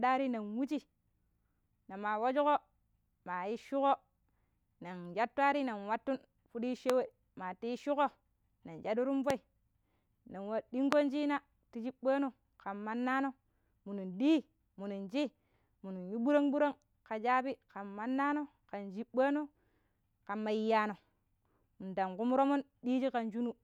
arai nin wuji, nima wusko ma iccikko nin shattu ara nin wattun pidi icciso we. Ma iccikko nda shaɗu rumfoi nin wa dinkon shina ti sheɓano kan mannano minun diyi minun shi minin yu ɓirang-ɓirang ka shaabi kan ma-nano kan shaɓano kama iyyano ndan kumo roomo piddiji kan shinu